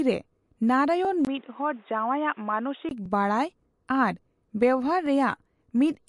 ᱱᱟᱨᱟᱭᱚᱱ ᱢᱤᱫᱦᱚᱲ ᱡᱟᱸᱣᱟᱭ ᱟᱜ ᱢᱟᱱᱚᱥᱤᱠ ᱵᱟᱰᱟᱭ ᱟᱨ ᱵᱮᱣᱦᱟᱨ ᱨᱮᱭᱟᱜ ᱢᱤᱫ